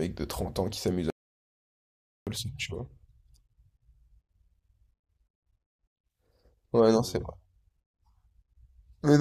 mecs de 30 ans qui s'amusent le seum, tu vois. Ouais, non, c'est vrai. Mais